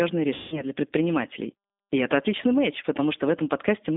платежные решения для предпринимателей. И это отличный матч, потому что в этом подкасте мы